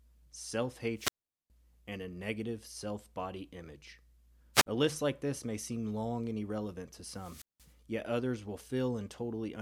self hatred, and a negative self body image. A list like this may seem long and irrelevant to yet others will feel and totally